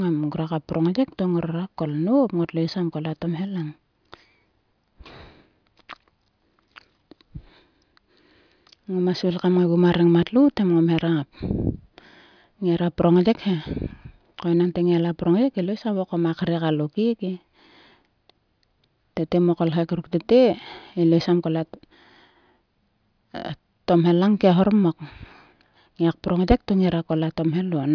em ngruaka prongyek to ngora kol nop. ngotlo is kam kol tomhelang. Ngoma svil kam ngaigu ma rengmat lout em. ngom hera. Ngira prongyek. ko enangte ngialo prongyek. Ilo is kam vokom a kre kalo kek e. Tete mo kolkhek ruk tete ilo is kam kol a tomhelang kia hor mok. Ngiak prongyek to ngira kol a tomhelo.